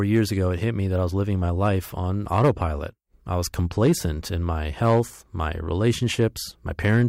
years ago, it hit me that I was living my life on autopilot. I was complacent in my health, my relationships, my parenting,